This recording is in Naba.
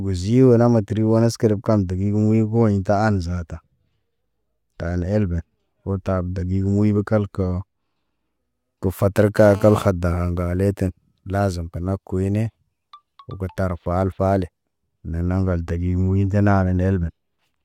zi o na matri ones ke kam degig muy ho ḭ tahan zata. Ta ne elbḛ, o tab dagig muy ke kelke ke fakarka kalka da ŋgalen ten, lazam kama kuy ne. Ge tar fa fale, ne naŋgal dagig muy de nane nelme.